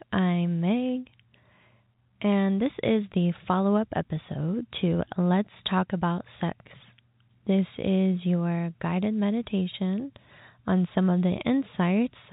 I'm Meg, and this is the follow up episode to Let's Talk About Sex. This is your guided meditation on some of the insights